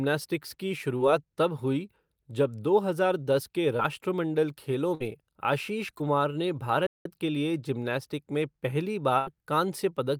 gymnastics की शुरुआत तब हुई, जब दो हजार दस के राष्ट्रमंडल खेलों में आशीष कुमार ने भारत के लिए जिम्नास्टिक में पहली बार कांस्य पदक